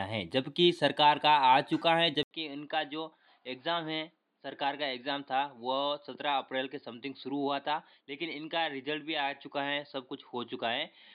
है जबकि सरकार का आ चुका है जबकि इनका जो एग्ज़ाम है सरकार का एग्ज़ाम था वह सत्रह अप्रैल के समथिंग शुरू हुआ था लेकिन इनका रिजल्ट भी आ चुका है सब कुछ हो चुका है